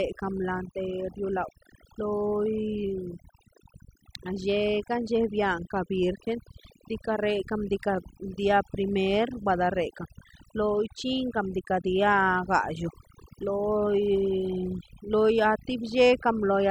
blante law loi llekan llebiakan virgen diika rekan diikaꞌ dia primer guada rekan loi chinkan deka rekan dia gallo loi loya tiblle kam loia